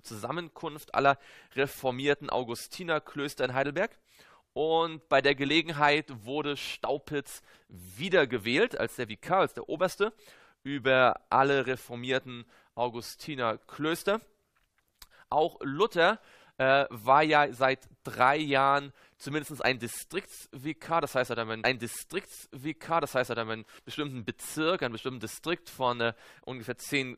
Zusammenkunft aller reformierten Augustinerklöster in Heidelberg. Und bei der Gelegenheit wurde Staupitz wiedergewählt als der Vikar, als der Oberste über alle reformierten Augustinerklöster. Auch Luther äh, war ja seit drei Jahren zumindest ein Distriktsvikar, das heißt, er hat einen bestimmten Bezirk, einen bestimmten Distrikt von äh, ungefähr zehn